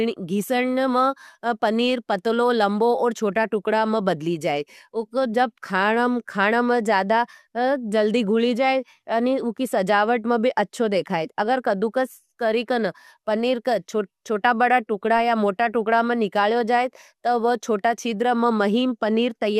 चूर-चूर हुई जाए। अगर कद्दूकस करी का ना अगर छोटा टुकड़ा में निकाली जाए तो वो छोटा टुकड़ा में महीन पनीर।